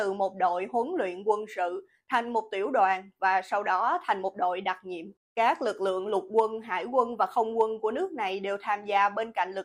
từ một đội huấn luyện quân sự thành một tiểu đoàn và sau đó thành một đội đặc nhiệm. Các lực lượng lục quân, hải quân và không quân của nước này đều tham gia bên cạnh lực